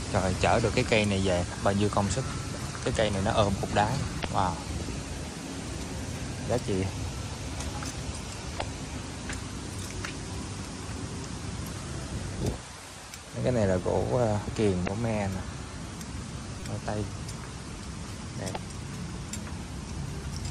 trời chở được cái cây này về bao nhiêu công sức cái cây này nó ôm cục đá wow giá trị cái này là gỗ uh, kiền gỗ me nè tay